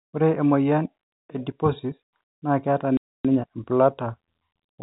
ore emoyian e Adiposis na keeta ninye umbulata o